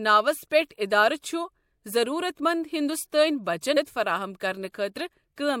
ناوس پٮ۪ٹھ اِدارٕ چھُ ضٔروٗرت منٛد ہِنٛدُستٲنۍ بَچن مَدد فَراہم کرنہٕ خٲطرٕ کٲم